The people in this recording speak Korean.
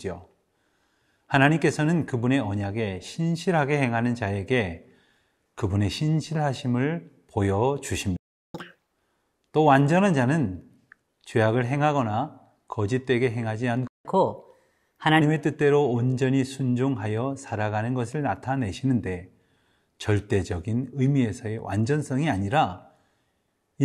것이죠. 하나님께서는 그분의 언약에 신실하게 행하는 자에게 그분의 신실하심을 보여주십니다. 또 완전한 자는 죄악을 행하거나 거짓되게 행하지 않고 하나님의 뜻대로 온전히 순종하여 살아가는 것을 나타내시는데 절대적인 의미에서의 완전성이 아니라